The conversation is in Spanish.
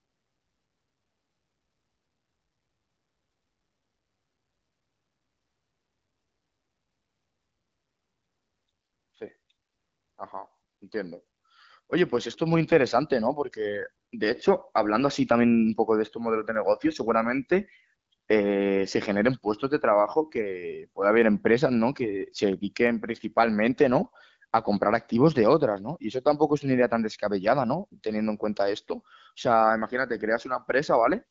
sí, ajá, entiendo. Oye, pues esto es muy interesante, ¿no? Porque, de hecho, hablando así también un poco de estos modelos de negocio, seguramente eh, se generen puestos de trabajo, que pueda haber empresas, ¿no? Que se dediquen principalmente, ¿no? A comprar activos de otras, ¿no? Y eso tampoco es una idea tan descabellada, ¿no? Teniendo en cuenta esto. O sea, imagínate, creas una empresa, ¿vale?